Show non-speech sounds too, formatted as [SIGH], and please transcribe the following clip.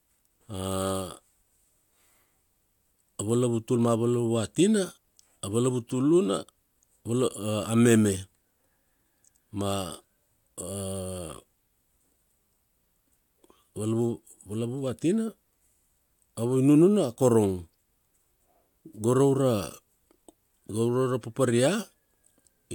[HESITATION] a valavutul ma valavuvatina, a valavutuluna a meme, ma [HESITATION] vala- valavuvatina, a vinununa a korong. Go ra ura go ra ura paparea, i